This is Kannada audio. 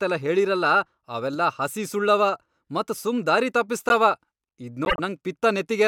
ಹೇಳೀರಲಾ ಅವೆಲ್ಲಾ ಹಸಿ ಸುಳ್ಳವ ಮತ್ ಸುಮ್ ದಾರಿ ತಪ್ಪಸ್ತಾವ, ಇದ್ನೋಡ್ ನನ್ ಪಿತ್ ನೆತ್ತಿಗೆರೇದ.